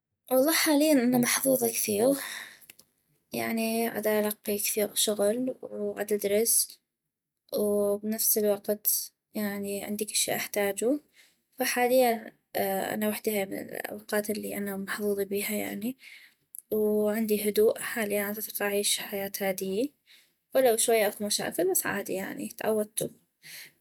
والله حالياً انا محظوظة كثيغ يعني عدلقي كثيغ شغل وعددرس وبنفس الوقت يعني عندي كل شي احتاجو فحالياً انا وحدي هاي من الأوقات الي محظوظي بيها يعني وعندي هدوء حالياً عدطيق اعيش حياة هاديي ولو شوية اكو مشاكل بس عادي يعني تعودتو